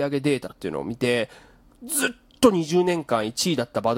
上データっていうのを見てずっと20年間1位だったバド